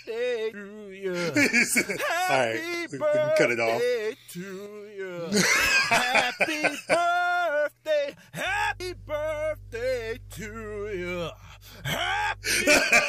to you. Happy right. birthday Cut it off. to you. Happy birthday. Happy birthday to you. Happy